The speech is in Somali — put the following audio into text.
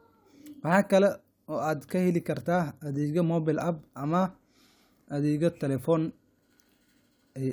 Waxa kale oo aad ka heli kartaa adeegyo mobile app ama adeegyo taleefan oo